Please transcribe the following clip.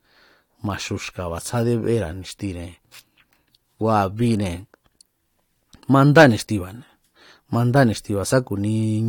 ma xu xka̱ba̱ tsjáde béra̱ ni̱xtine̱ kua̱ bine̱ mandá ni̱xtiba̱ne̱, manda ni̱xtiba̱ sá ku̱ni